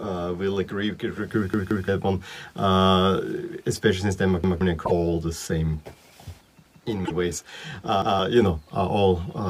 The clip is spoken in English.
uh, will agree, agree with that one, uh, especially since Denmark, Germany and all the same in ways, uh, you know, are all